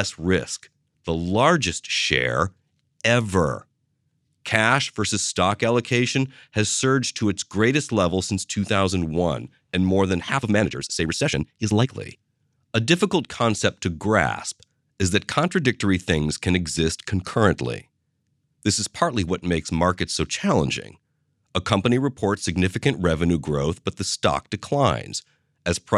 less risk, the largest share ever. Cash versus stock allocation has surged to its greatest level since 2001, and more than half of managers say recession is likely. A difficult concept to grasp is that contradictory things can exist concurrently. This is partly what makes markets so challenging. A company reports significant revenue growth, but the stock declines, as price